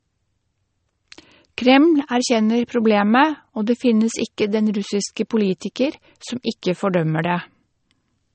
Kreml erkjenner problemet, og det finnes ikke den russiske politiker som ikke fordømmer det.